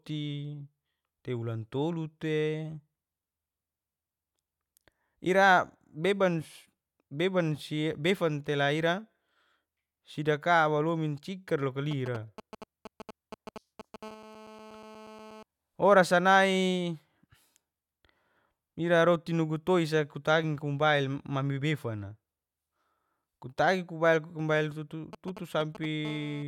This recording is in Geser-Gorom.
roti te, wulan tolu te. Ira befan tela ira sideka walomin cikar loka lira. Orasa nai ira roti nugu toisa tatgi kubil mami befana. Kutagi kubil-kubail tutu sampe